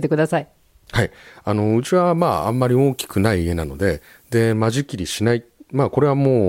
てください。はい、あのうちはまああんまり大きくない家なのでで間仕切りしないまあ、これはも